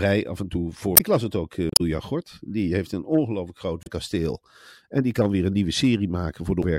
vrij af en toe voor ik las het ook eh, Ilja Gort. Die heeft een ongelooflijk groot wijnkasteel. En die kan weer een nieuwe serie maken voor de werkt.